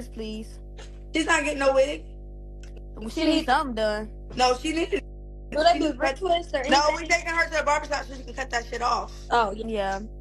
first, please. She's not getting no wig she, she needs something done. No, she needs to. Will they she do needs to- or No, we taking her to the barbershop so she can cut that shit off. Oh, yeah.